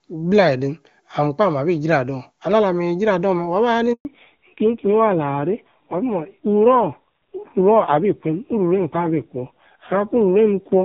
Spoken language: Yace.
bleh-dim, amkpa-mabi jrador and alami-jrador-meh, waba-yanini-niki-ki-nyi waaah alarei wabi mu uruwor, ururwuor abi-kwim ururwueim-kpa abi-kwor and aki ururweim ikwor,